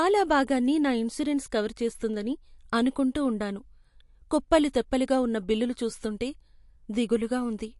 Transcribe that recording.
చాలా భాగాన్ని నా ఇన్సూరెన్స్ కవర్ చేస్తుందని అనుకుంటూ ఉండాను. కుప్పలు తెప్పలుగా ఉన్న బిల్లులు చూస్తుంటే దిగులుగా ఉంది.